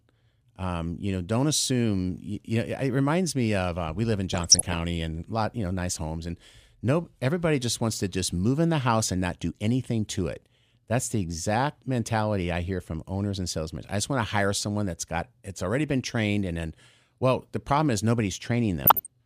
Um, you know, don't assume. You, you know, it reminds me of uh, we live in Johnson County and a lot, you know, nice homes, and no, everybody just wants to just move in the house and not do anything to it. That's the exact mentality I hear from owners and salesmen. I just want to hire someone that's got it's already been trained and then well, the problem is nobody's training them.